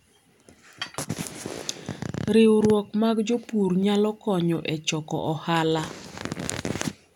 Riwruok mag jopur nyalo konyo e choko ohala.